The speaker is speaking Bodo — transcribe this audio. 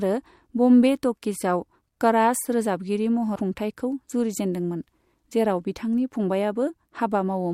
आरो बम्बे ट'किजआव क'रास रोजाबगिरि महरै खुंथायखौ जुरिजेनदोंमोन, जेराव बिथांनि फंबायाबो हाबा मावोमोन।